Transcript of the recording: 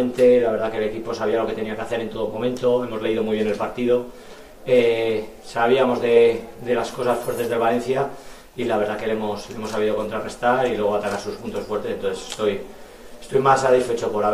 la verdad que el equipo sabía lo que tenía que hacer en todo momento, hemos leído muy bien el partido, eh, sabíamos de, de las cosas fuertes del Valencia y la verdad que le hemos, hemos sabido contrarrestar y luego atacar sus puntos fuertes. Entonces estoy, estoy más satisfecho por